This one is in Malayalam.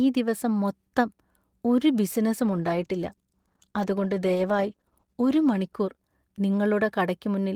ഈ ദിവസം മൊത്തം ഒരു ബിസിനസും ഉണ്ടായിട്ടില്ല , അതുകൊണ്ട് ദയവായി ഒരു മണിക്കൂര്‍ നിങ്ങളുടെ കടയ്ക്ക് മുന്നിൽ